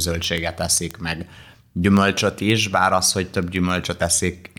zöldséget eszik, meg gyümölcsöt is, bár az, hogy több gyümölcsöt eszik,